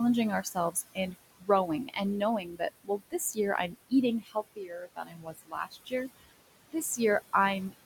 ourselves and growing and knowing that, well, this year I'm eating healthier than I was last year. This year I'm